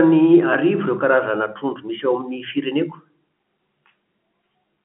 ny arivo ireo karazana trondro misy ao amin'ny fireneko